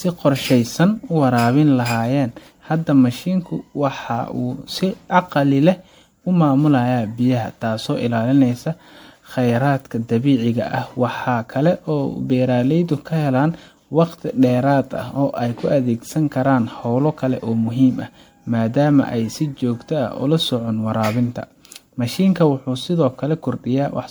si qorsheysnayn u waraabin lahaayeen, hadda mashiinku waxa uu si caqli leh u maamulaa biyaha, taasoo ilaalinaysa khayraadka dabiiciga ah. Waxaa kale oo ay beeraleydu helaan waqti dheeraad ah oo ay u adeegsan karaan hawlo kale oo muhiim ah, maadaama ayan si joogto ah ula socon waraabinta. Mashiinkan wuxuu sidoo kale kordhiyay wax